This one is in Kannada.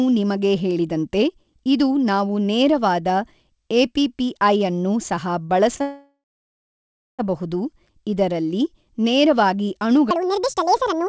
ನಿಮಗೆ ಹೇಳಿದಂತೆ ಇದು ನಾವು ನೇರವಾದ ಎಪಿಪಿಐಅನ್ನು ಸಹ ಬಳಸಬಹುದು ಇದರಲ್ಲಿ ನೇರವಾಗಿ ಅಣುಗಳು ನಿರ್ದಿಷ್ಟ ಲೇಸರ್ ಅನ್ನು